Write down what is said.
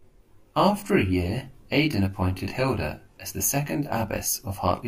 After a year Aidan appointed Hilda as the second Abbess of